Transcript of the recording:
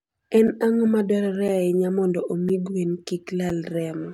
En ang'o madwarore ahinya mondo omi gweno kik lal remo?